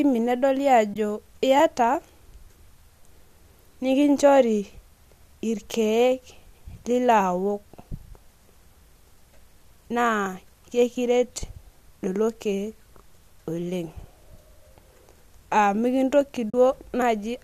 nedoli ajo iyata , nikichori ilkeek lilo awok naa ekiret lelokek oleng' aa mikintoki duo naaji